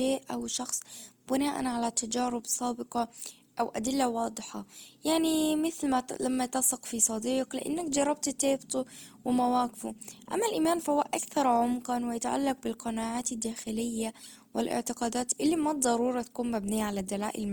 شيء او شخص بناء على تجارب سابقة او ادلة واضحة. يعني مثل ما لما تثق في صديق لانك جربت تيبته ومواقفه. اما الايمان فهو اكثر عمقا ويتعلق بالقناعات الداخلية والاعتقادات اللي ما الضرورة تكون مبنية على الدلائل